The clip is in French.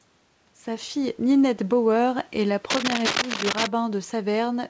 Sa fille Ninette Bauer est la première épouse du rabbin de Saverne,